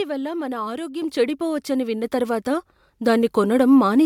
వల్ల మన ఆరోగ్యం చెడిపోవచ్చని విన్న తర్వాత, దాన్ని కొనడం